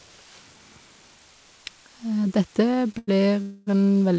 Dette blir en